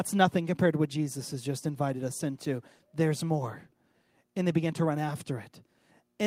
That's nothing compared to what Jesus has just invited us into. There's more. And they began to run after it.